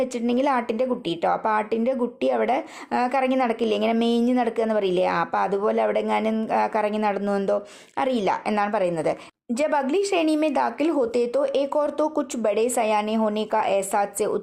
വെച്ചിട്ടുണ്ടെങ്കിൽ ആട്ടിൻ്റെ കുട്ടി കേട്ടോ അപ്പോൾ ആട്ടിൻ്റെ കുട്ടി അവിടെ കറങ്ങി നടക്കില്ലേ ഇങ്ങനെ മേഞ്ഞ് നടക്കുക എന്ന് പറയില്ലേ അപ്പോൾ അതുപോലെ അവിടെ എങ്ങാനും കറങ്ങി നടന്നു എന്തോ അറിയില്ല എന്നാണ് പറയുന്നത് जब अगली श्रेणी में दाखिल होते तो एक और तो कुछ बड़े सयाने होने का एहसास से